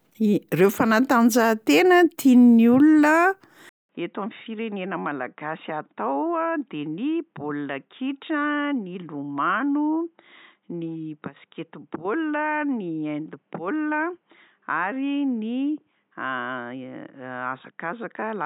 I- reo fanatanjahantena tian'ny olona eto amin'ny firenena malagasy atao a de ny baolina kitra, ny lomano, ny basketball, ny handball ary ny hazakazaka